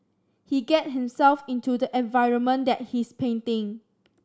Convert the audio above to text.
he get himself into the environment that he's painting